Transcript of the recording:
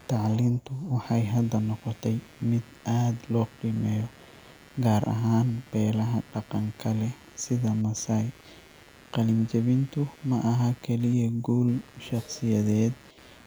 tacliintu waxay hadda noqotay mid aad loo qiimeeyo, gaar ahaan beelaha dhaqanka leh sida Maasai. Qalin-jabintu ma aha kaliya guul shaqsiyadeed